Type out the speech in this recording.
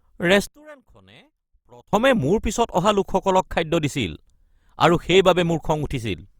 ৰেষ্টুৰেণ্টখনে প্ৰথমে মোৰ পিছত অহা লোকসকলক খাদ্য দিছিল আৰু সেইবাবে মোৰ খং উঠিছিল।